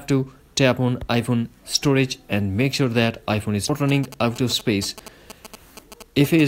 to tap on iPhone storage and make sure that iPhone is not running out of space. If